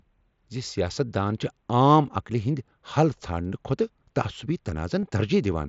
ز سیاست دان چھ عام عقلہِ ہندِۍ حل ژھانٛڑنہٕ کھوتہٕ تعصُبی تنازعن ترجیح دِوان۔